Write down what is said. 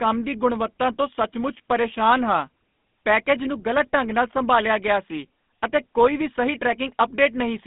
ਕੰਮ ਦੀ ਗੁਣਵੱਤਾ ਤੋਂ ਸੱਚਮੁੱਚ ਪਰੇਸ਼ਾਨ ਹਾਂ। ਪੈਕੇਜ ਨੂੰ ਗ਼ਲਤ ਢੰਗ ਨਾਲ ਸੰਭਾਲਿਆ ਗਿਆ ਸੀ, ਅਤੇ ਕੋਈ ਵੀ ਸਹੀ ਟਰੈਕਿੰਗ ਅਪਡੇਟ ਨਹੀਂ